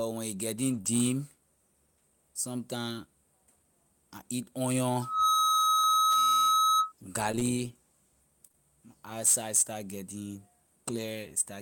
or when a getting dim sometime I eat onion I chew garlic my eye sight start getting clear a start